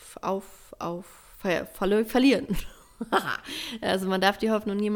auf, auf ver verlieren. also man darf die Hoffnung